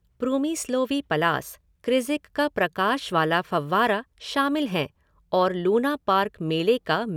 प्रूमीस्लोवी पलास, क्रिज़िक का प्रकाश वाला फव्वारा शामिल हैं और लूनापार्क मेले का